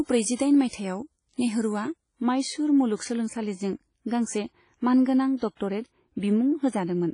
ब्रैजिदाइन माइथायाव, नेहरूआ माइसूर मुलुग सोलोंसालिजों गांसे मान गोनां डक्टरेट बिमुं होजादोंमोन।